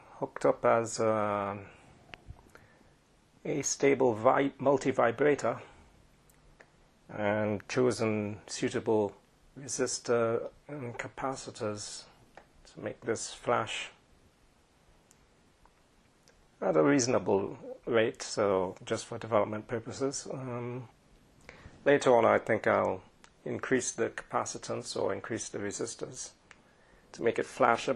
hooked up as a, um, astable vi multi-vibrator and chosen suitable resistor and capacitors to make this flash at a reasonable rate, so just for development purposes. Um, later on, I think I'll increase the capacitance or increase the resistance to make it flash a